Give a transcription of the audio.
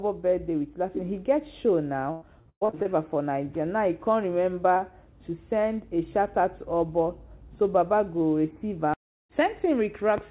over birthday with laughing he gets show now or whatever for Nigeria. now he can't remember to send a shout out to obo so baba go receive am. Same thing Rick Ross